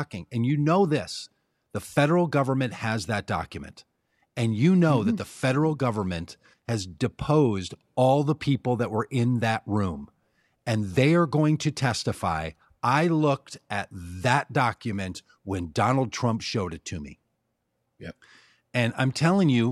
shocking and you know this the federal government has that document and you know mm-hmm. that the federal government has deposed all the people that were in that room and they are going to testify. I looked at that document when Donald Trump showed it to me. Yep. And I'm telling you,